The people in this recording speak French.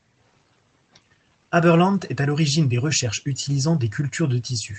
Haberlandt est à l’origine des recherches utilisant des cultures de tissu.